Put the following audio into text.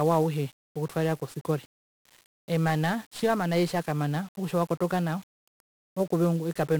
wao ouhe nokutwaerera kosikore. Emana, tjamana eye tjakamana, okutja wakotoka nao, ekapendura